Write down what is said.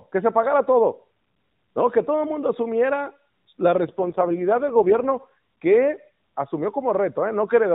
que se pagara todo, ¿no? que todo el mundo asumiera la responsabilidad del gobierno que asumió como reto, ¿eh? no heredó,